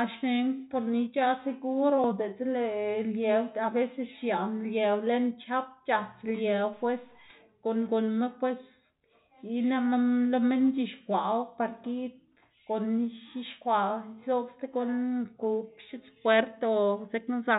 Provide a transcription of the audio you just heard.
xneꞌná porni ic̲h̲aꞌ segur o diꞌtse lëꞌ liëw aveces xiaꞌn liëw lën c̲h̲ap c̲h̲ats liëw pues, guꞌn guꞌnnma pues ineꞌma lo minn c̲h̲ixkwaꞌwu par giꞌd guꞌnn, ix̱ixkwaꞌwu izoꞌb sti guꞌn nkub x̱its puert o dzekna zak,